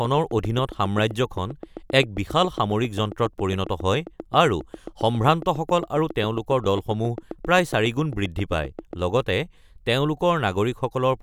শাসনৰ অধীনত সাম্ৰাজ্যখন এক বিশাল সামৰিক যন্ত্ৰত পৰিণত হয় আৰু সম্ভ্ৰান্তসকল আৰু তেওঁলোকৰ দলসমূহ প্ৰায় চাৰিগুণ বৃদ্ধি পায়, লগতে তেওঁলোকৰ নাগৰিকসকলৰ